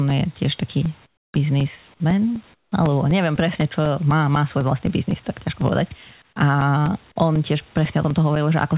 je tiež taký biznismen, alebo neviem presne, čo má, má svoj vlastný biznis, tak ťažko povedať. A on tiež presne o tomto hovoril, že ako sa